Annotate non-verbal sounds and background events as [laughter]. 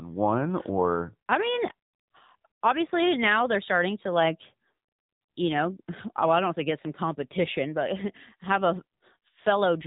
one or? I mean, obviously now they're starting to like, you know, [sighs] I don't to get some competition, but [laughs] have a fellow